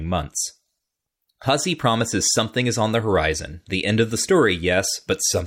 months. Hussie promises something is on the horizon. The end of the story, yes, but something